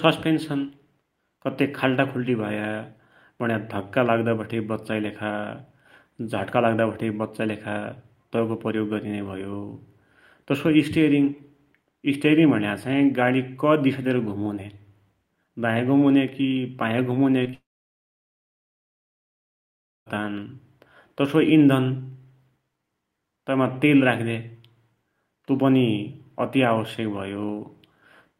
सस्पेन्सन कत्ते खाल्टा खुल्टी भया भुण्या धक्का लाग्दा बठे बच्चाकी लेखा, झड्का लाग्दा बठे बच्चाकी लेखा तै को प्रयोग गरिन्या भयो। तसोई स्टेरिंग, स्टेरिंग भुण्या चाही गाडी कै दिशा तिर घुमुन्या दायाँ भुमुन्याकी, बायाँ घुमुन्याकी गद्दान। तसोई इन्धन तै मा तेल राख्दया, तो पनि अति आवस्यक भयो।